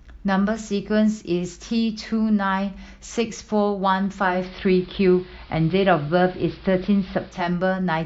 number sequence is T two nine six four one five three Q and date of birth is thirteen September nineteen